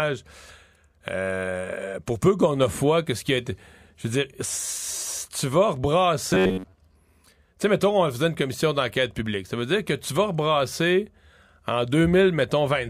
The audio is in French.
Euh, pour peu qu'on a foi que ce qui a été. Je veux dire, tu vas rebrasser. Tu sais, mettons, on faisait une commission d'enquête publique. Ça veut dire que tu vas rebrasser en 2000, mettons,